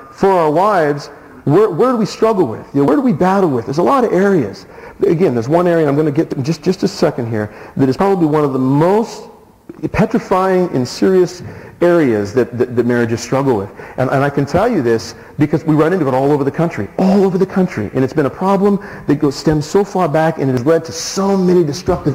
for our wives, where, where do we struggle with? You know, where do we battle with? There's a lot of areas. Again, there's one area, and I'm going to get it in just, just a second here, that is probably one of the most petrifying and serious areas that, that, that marriages struggle with. And, and I can tell you this because we run into it all over the country, all over the country. And it's been a problem that goes, stems so far back and it has led to so many destructive